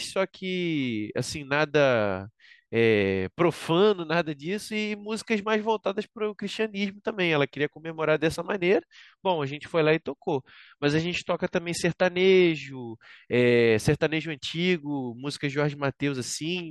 só que assim, nada é, profano, nada disso, e músicas mais voltadas para o cristianismo também. Ela queria comemorar dessa maneira. Bom, a gente foi lá e tocou. Mas a gente toca também sertanejo é, sertanejo antigo, música Jorge Mateus assim,